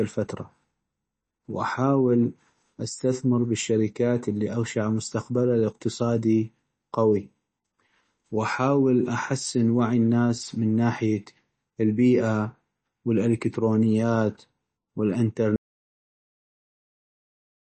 الفترة ، واحاول استثمر بالشركات اللي اغشع مستقبله الاقتصادي قوي ، واحاول احسن وعي الناس من ناحية البيئة والالكترونيات والانترنت